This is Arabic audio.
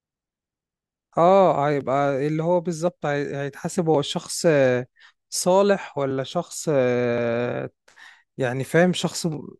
اه هيبقى اللي هو بالظبط هي- هيتحاسب هو شخص آه، صالح ولا شخص آه، يعني فاهم شخص م-